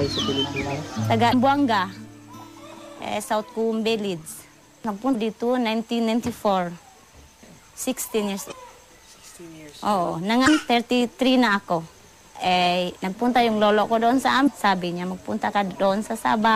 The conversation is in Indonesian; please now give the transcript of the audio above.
kayo sa Pilipinas? Taga Sambuanga, eh, South Cumbe, Leeds. Nagpunta dito 1994. 16 years 16 years old? Oo. Na ngayon, 33 na ako. Eh, nagpunta yung lolo ko doon sa Sabi niya, magpunta ka doon sa Saba.